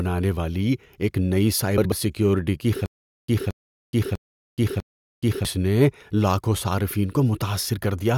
بنانے والی ایک نئی سائبر سیکیورٹی کی جس نے لاکھوں صارفین کو متاثر کر دیا